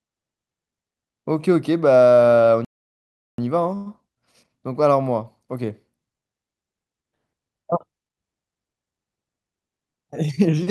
Ok, ok, bah on y va. Hein. Donc alors moi, ok. J'ai,